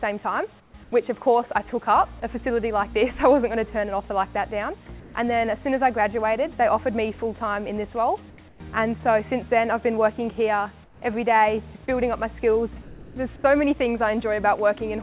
same time, which of course I took up. A facility like this, I wasn't going to turn an offer like that down. And then as soon as I graduated, they offered me full-time in this role. And so since then, I've been working here every day, just building up my skills. There's so many things I enjoy about working in